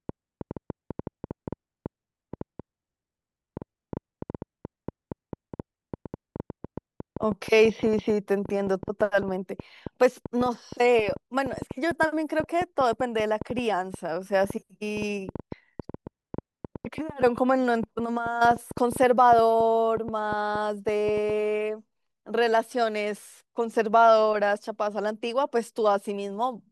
Ok, sí, sí, te entiendo totalmente. Pues no sé, bueno, es que yo también creo que todo depende de la crianza, o sea, si quedaron como en un entorno más conservador, más de relaciones conservadoras, chapadas a la antigua, pues tú así mismo